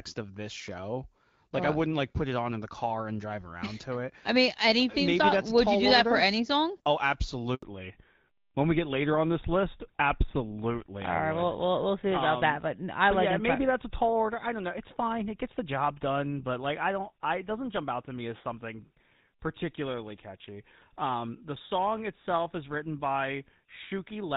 of this show. Like I uh. wouldn't like put it on in the car and drive around to it. I mean, any Maybe song. That's would you do order? that for any song? Oh, absolutely. When we get later on this list, absolutely. All right, we'll, we'll, we'll see about um, that. But I but like. Yeah, maybe that's a tall order. I don't know. It's fine. It gets the job done, but like I don't. I it doesn't jump out to me as something particularly catchy. Um, the song itself is written by Shuki